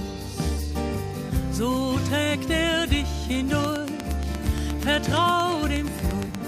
Fluss, so trägt er dich hindurch. Vertrau dem Fluss